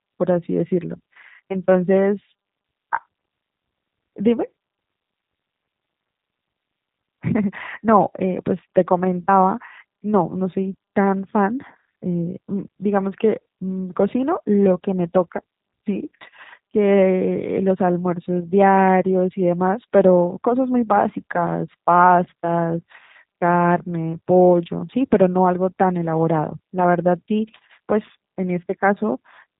por así decirlo. Entonces, ah, dime. No, eh, pues te comentaba, no, no soy tan fan. eh, mm, digamos que mm, cocino lo que me toca, ¿sí? Que los almuerzos diarios y demás, pero cosas muy básicas, pastas, carne, pollo, sí, pero no algo tan elaborado. La verdad, sí, pues en este caso